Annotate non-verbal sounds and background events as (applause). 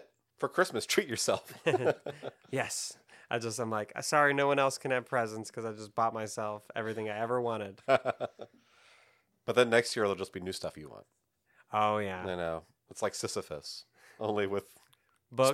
for Christmas. Treat yourself. (laughs) yes, I just I'm like, uh, sorry, no one else can have presents because I just bought myself everything I ever wanted. (laughs) but then next year it'll just be new stuff you want. Oh yeah, I know. It's like Sisyphus, only with Books.